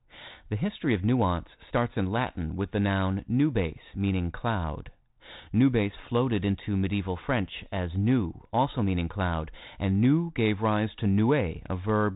The history of nuance starts in Latin with the noun nubes, meaning cloud. Nubes floated into medieval French as nue, also meaning cloud, and nue gave rise to nuer, a verb